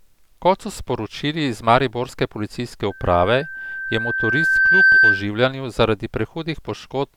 Kot so sporočili z mariborske policijske uprave, je motorist kljub oživljanju zaradi prehudih poškodb